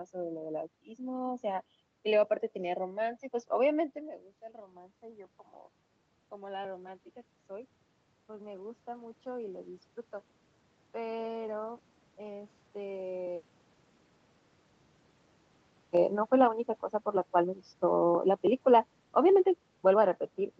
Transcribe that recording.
sobre lo del autismo, o sea, y luego aparte tenía romance, y pues obviamente me gusta el romance, yo como como la romántica que soy, pues me gusta mucho y lo disfruto. Pero este no fue la única cosa por la cual me gustó la película. Obviamente, vuelvo a repetir,